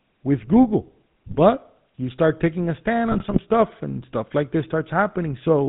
with Google. But you start taking a stand on some stuff and stuff like this starts happening. So